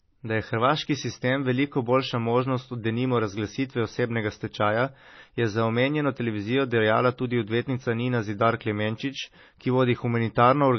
Da je hrvaški sistem veliko boljša možnost od denimo razglasitve osebnega stečaja, je za omenjeno televizijo dejala tudi odvetnica Nina Zidar Klemenčič, ki vodi humanitarno